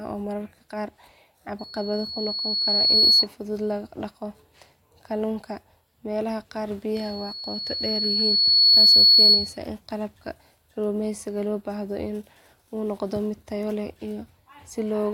ah oo mararka qaar caqabad ku noqon kara in si fudud lagu daqo kalluunka. Meelaha qaar biyaha waa qoto dheer yihiin taas oo keenaysa in qalabka kalluumeysiga loo baahdo uu noqdo mid tayo leh